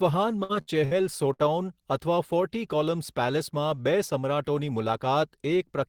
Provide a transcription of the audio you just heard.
એસ્ફહાનમાં Chehel Sotoun અથવા forty columns પેલેસમાં બે સમ્રાટોની મુલાકાત એક